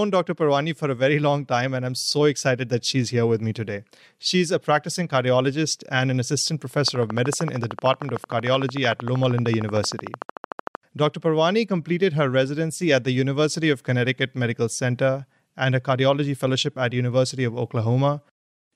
Dr. Parwani for a very long time, and I'm so excited that she's here with me today. She's a practicing cardiologist and an assistant professor of medicine in the Department of Cardiology at Loma Linda University. Dr. Parwani completed her residency at the University of Connecticut Medical Center and a cardiology fellowship at University of Oklahoma.